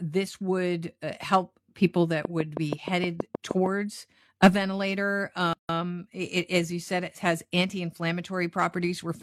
this would uh, help people that would be headed towards a ventilator. Um, it, as you said, it has anti inflammatory properties. We're